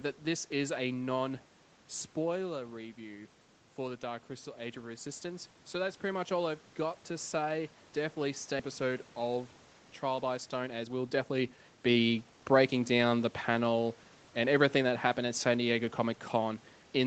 that this is a non spoiler review for the Dark Crystal Age of Resistance. So that's pretty much all I've got to say. Definitely stay episode of Trial by Stone, as we'll definitely be breaking down the panel and everything that happened at San Diego Comic Con in